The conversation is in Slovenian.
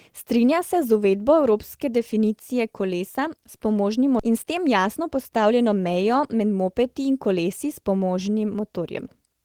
Strinja se z uvedbo evropske definicije kolesa s pomožnim in s tem jasno postavljeno mejo med mopedi in kolesi s pomožnim motorjem.